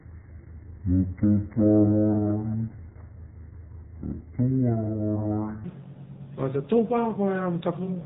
vo totoa vao raga. Vosia toapa epao